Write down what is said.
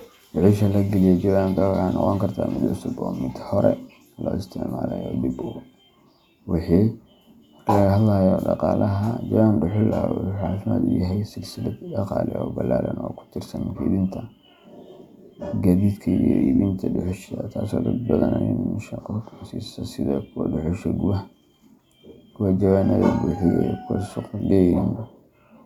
Dhuxusha la geliyo jawanka waxay noqon kartaa mid cusub ama mid hore loo soo isticmaalay oo dib loo buuxiyey. Marka laga hadlayo dhaqaalaha, jawan dhuxul ah wuxuu calaamad u yahay silsilad dhaqaale oo ballaaran oo ku tiirsan keydinta, gaadiidka, iyo iibinta dhuxusha, taas oo dad badan shaqo siisa sida kuwa dhuxusha guba, kuwa jawanada buuxiya, iyo kuwa suuqa geyna.